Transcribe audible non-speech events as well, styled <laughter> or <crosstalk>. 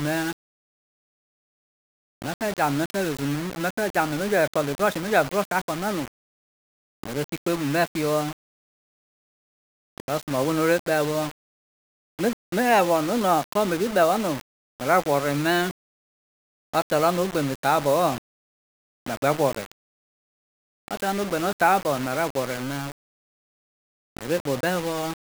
me <noise> me te ja ame me te ja ame me je tolo ebroshe meje brose ako me no me re ti kuo ewu me fiho because me ohwo no o re ti kpe ewo, me je wo no no ko oye me bi kpe ewo no me re gwo ore me ote ro no egbe no otha abo ha me gbe gwa ore he oterono egbe no o tha abo mere gwa ore me, me re kpo obo ewo